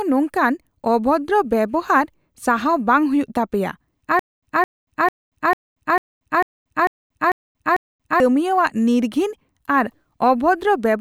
ᱱᱚᱝᱠᱟᱱ ᱚᱵᱷᱚᱫᱨᱚ ᱵᱮᱣᱦᱟᱨ ᱥᱟᱦᱟᱣ ᱵᱟᱝ ᱦᱩᱭᱩᱜ ᱛᱟᱯᱮᱭᱟ ᱟᱨ ᱠᱟᱹᱢᱤᱭᱟᱹᱣᱟᱜ ᱱᱤᱨᱜᱷᱤᱱ ᱟᱨ ᱚᱵᱷᱚᱫᱨᱚ ᱵᱮᱣᱦᱟᱨ